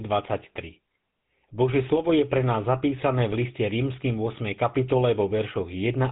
Božie slovo je pre nás zapísané v liste rímským 8. kapitole vo veršoch 1